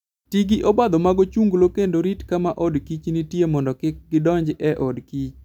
Ti gi obadho mag ochunglo kendo rit kama od kich nitie mondo kik gidonj e od kich.